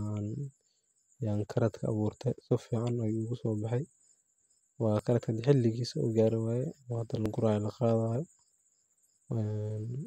ban karatka aburte, si fican ayu igu so baxay waa karatka hadii xiligisa u garay waye oo hada laguraya oo laqadayaa